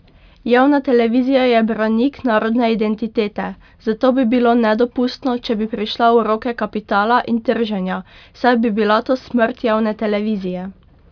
Javna televizija je branik narodne identitete, zato bi bilo nedopustno, če bi prišla v roke kapitala in trženja, saj bi bila to smrt javne televizije!